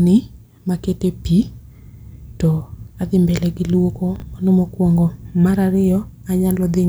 makete pi to adhi mbele gi luoko. Mano mkowongo. Mar ariyo, anyalo dhi